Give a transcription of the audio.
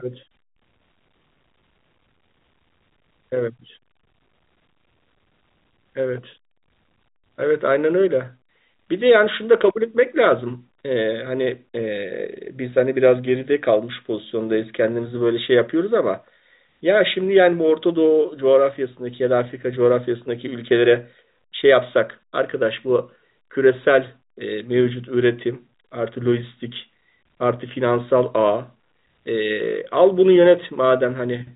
Evet. Evet. Evet. Evet aynen öyle. Bir de yani şunu da kabul etmek lazım. Ee, hani e, biz hani biraz geride kalmış pozisyondayız. Kendimizi böyle şey yapıyoruz ama ya şimdi yani bu Orta Doğu coğrafyasındaki ya da Afrika coğrafyasındaki ülkelere şey yapsak arkadaş bu küresel e, mevcut üretim artı lojistik artı finansal ağ e, al bunu yönet madem hani